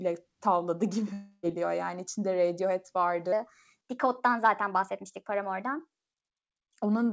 tavladı gibime geliyor. Yani içinde Radiohead vardı. Decode'dan zaten bahsetmiştik Paramore'dan. Onun